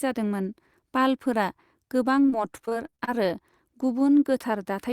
जादोंमोन, पालफोरा गोबां मठफोर आरो गुबुन गोथार